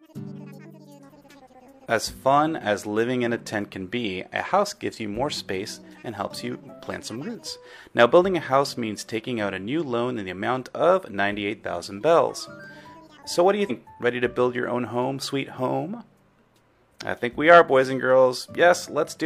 As fun as living in a tent can be, a house gives you more space and helps you plant some roots. Now, building a house means taking out a new loan in the amount of 98,000 bells. So, what do you think? Ready to build your own home, sweet home? I think we are, boys and girls. Yes, let's do